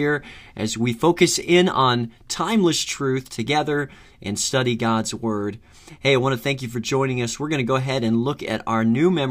here as we focus in on timeless truth together and study God's Word. Hey, I want to thank you for joining us. We're going to go ahead and look at our new memory